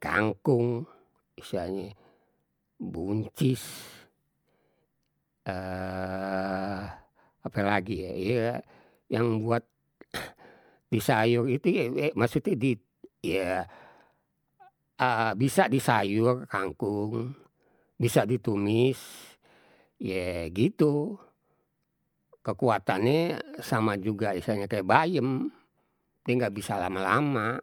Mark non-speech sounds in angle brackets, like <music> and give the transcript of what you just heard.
kangkung, istilahnye buncis <hesitation> ape lagi ye iye, yang buat <noise> di sayur itu ye maksudnye di ye <hesitation> bisa di sayur, kangkung bisa ditumis, ye gitu. Kekuatannye sama juga, istilahnye kayak bayem, ini nggak bisa lama-lama,